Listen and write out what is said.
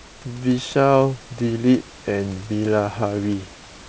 Vishal Dilip and Bilahari